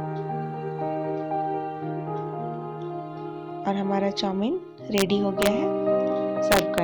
और हमारा chowmein ready हो गया है सर्व